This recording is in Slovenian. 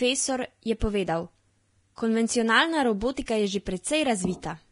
profesor , je povedal: "Konvencionalna robotika je že precej razvita.